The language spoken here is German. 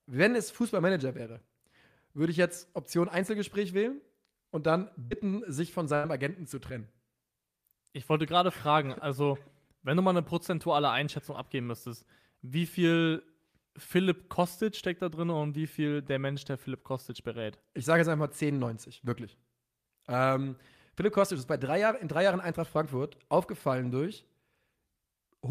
wenn es Fußballmanager wäre, würde ich jetzt Option Einzelgespräch wählen und dann bitten, sich von seinem Agenten zu trennen. Ich wollte gerade fragen, also wenn du mal eine prozentuale Einschätzung abgeben müsstest, wie viel Philipp Kostic steckt da drin und wie viel der Mensch, der Philipp Kostic berät? Ich sage jetzt einfach 10,90, wirklich. Ähm, Philipp Kostic ist bei drei Jahren, in drei Jahren Eintracht Frankfurt aufgefallen durch